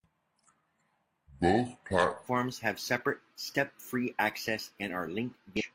Both platforms have separate step-free access and are linked via